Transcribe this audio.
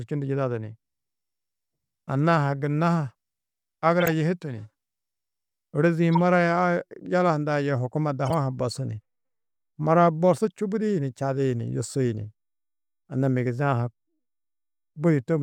turčundu yidadu ni, anna-ã ha gunna agurayihitu ni, ôrozi-ĩ mura yê yala hundã yê hukuma dahu-ã ha bosu ni, mura borsu čubudi ni čadi ni yusi ni, anna migiza-ã ha budi tômudu